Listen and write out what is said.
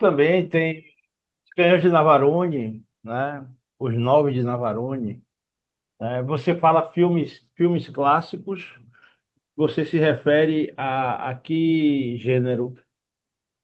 também, tem Os Canhões de Navarone, né? Os Nove de Navarone. né? Você fala filmes, filmes clássicos, você se refere a, a que gênero?